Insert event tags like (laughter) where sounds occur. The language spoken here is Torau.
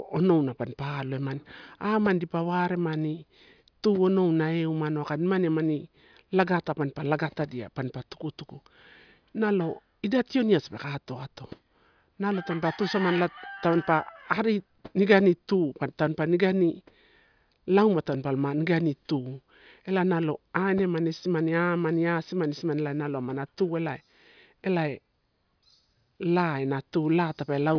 onouna panipa aloe mani amani dipa ware mani tu onouna eum ano aka nimani amani lagata tampaiaga tadi a, panipa tukutuku. Nalo ida tioni asa peka ato ato, (noise) nalo tampa tusamani ela tamanipa arinigani u, nigani tauma panipa iganitu ela nalo ainema isimani amani esimani ela nalo amana tu elae, elae la ena tu, la tape lau